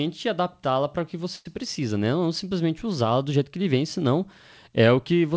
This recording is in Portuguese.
adaptá-la para o que você precisa, né? Não simplesmente usá-la do jeito que ele vem, senão é o que